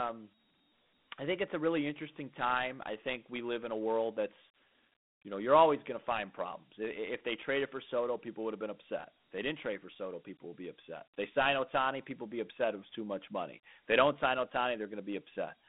um, I think it's a really interesting time. I think we live in a world that's you know, you're always going to find problems. If they traded for Soto, people would have been upset. If they didn't trade for Soto, people will be upset. If they sign Ohtani, people will be upset. It was too much money. If they don't sign Ohtani, they're going to be upset.